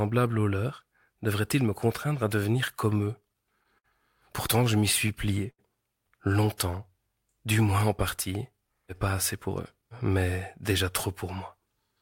semblables aux leurs, devraient-ils me contraindre à devenir comme eux Pourtant, je m'y suis plié, longtemps, du moins en partie, mais pas assez pour eux, mais déjà trop pour moi.